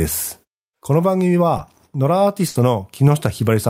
す。この番組は、ノラアーティストの木下ひばりさ